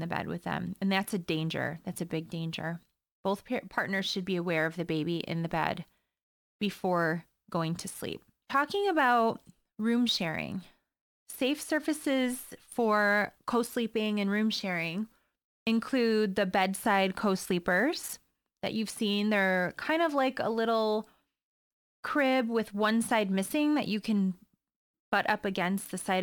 the bed with them. And that's a danger. That's a big danger. Both par- partners should be aware of the baby in the bed before going to sleep. Talking about room sharing, safe surfaces for co sleeping and room sharing include the bedside co sleepers that you've seen. They're kind of like a little crib with one side missing that you can butt up against the side